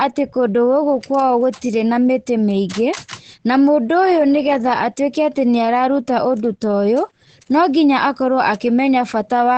atĩ kũndũ gũkũ kwao gũtirĩ na mĩtĩ mĩingĩ. Na mũndũ ũyũ nĩgetha atũĩke atĩ nĩararuta ũndũ toyũ, nonginya akorwo akĩmenya bata wa